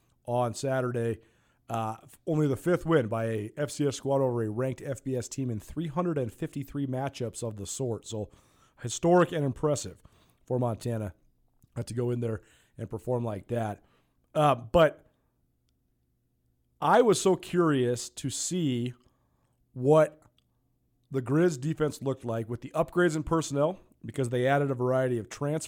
on Saturday. Uh, only the fifth win by a FCS squad over a ranked FBS team in 353 matchups of the sort. So historic and impressive for Montana uh, to go in there and perform like that. Uh, but I was so curious to see what the Grizz defense looked like with the upgrades in personnel because they added a variety of